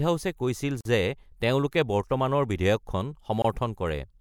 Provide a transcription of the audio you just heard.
হাউছে কৈছিল যে তেওঁলোকে বৰ্তমানৰ বিধেয়কখন সমৰ্থন কৰে।